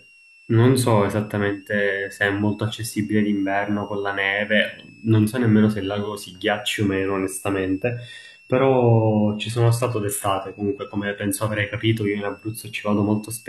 non so esattamente se è molto accessibile d'inverno con la neve, non so nemmeno se il lago si ghiacci o meno, onestamente, però ci sono stato d'estate comunque, come penso avrei capito, io in Abruzzo ci vado molto